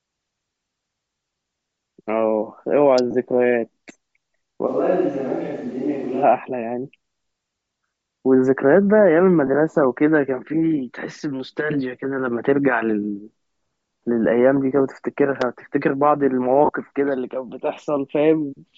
اه اوعى الذكريات والله زمان كانت الدنيا كلها احلى يعني والذكريات بقى ايام المدرسه وكده كان في تحس بنوستالجيا كده لما ترجع لل... للايام دي كده وتفتكرها وتفتكر بعض المواقف كده اللي كانت بتحصل فاهم